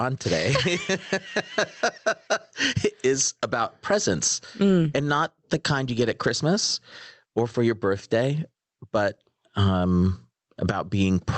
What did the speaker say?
on today is about presents mm. and not the kind you get at Christmas or for your birthday, but um, about being